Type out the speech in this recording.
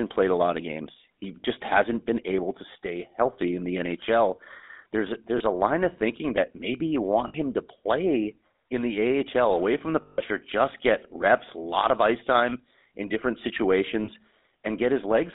played a lot of games. He just hasn't been able to stay healthy in the NHL. There's there's a line of thinking that maybe you want him to play in the AHL away from the pressure, just get reps, a lot of ice time in different situations and get his legs